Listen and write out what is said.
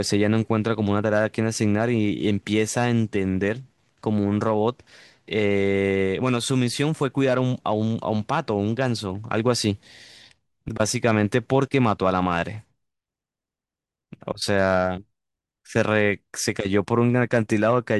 pues ella no encuentra como una tarea a quien asignar y, y empieza a entender como un robot. eh, bueno, su misión fue cuidar a un, a un, a un pato, un ganso, algo así, básicamente porque mató a la madre. O sea, se, re- se cayó por un acantilado, cayó